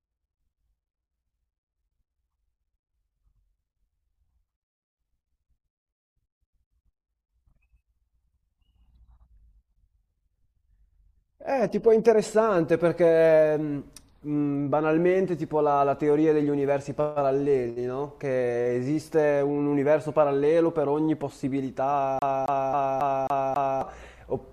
Eh, tipo è interessante perché mh, mh, banalmente tipo la, la teoria degli universi paralleli, no? Che esiste un universo parallelo per ogni possibilità, bla. O-